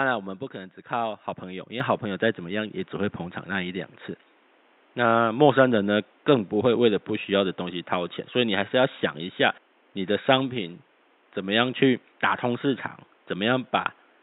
然，我们不可能只靠好朋友，因为好朋友再怎么样也只会捧场那一两次。那陌生人呢，更不会为了不需要的东西掏钱。所以你还是要想一下，你的商品怎么样去打通市场，怎么样把